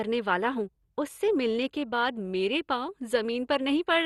करने वाला हूँ, उससे मिलने के बाद मेरे पांव जमीन पर नहीं पड़